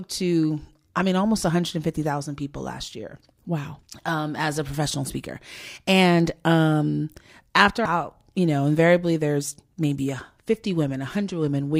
to, I mean, almost 150,000 people last year. Wow. Um, as a professional speaker. And um, after I'll, you know, invariably there's maybe a 50 women, 100 women